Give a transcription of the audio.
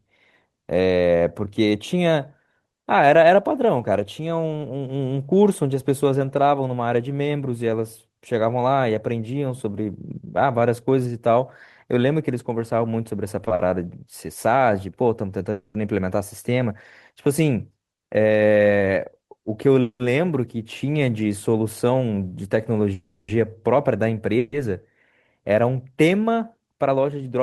É, porque tinha. Ah, era, era padrão, cara. Tinha um, um, um um curso onde as pessoas entravam numa área de membros e elas chegavam lá e aprendiam sobre ah, várias coisas e tal. Eu lembro que eles conversavam muito sobre essa parada de ser SaaS, de pô, estamos tentando implementar sistema. Tipo assim, eh, o que eu lembro que tinha de solução de tecnologia própria da empresa era um tema para a loja de